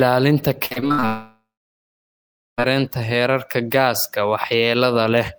Ilaalinta kaymaha yareynta heerarka gaaska waxyeellada leh.